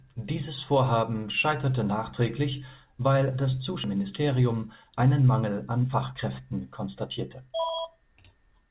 Dieses Vorhaben scheiterte nachträglich, weil das zuständige Ministerium einen Mangel an Fachkräften konstatierte.